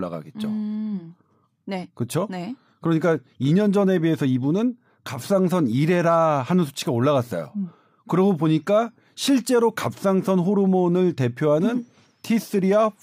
올라가겠죠. 음. 네. 그렇죠? 네. 그러니까 2년 전에 비해서 이분은 갑상선 1회라 하는 수치가 올라갔어요. 음. 그러고 보니까 실제로 갑상선 호르몬을 대표하는 음. T3와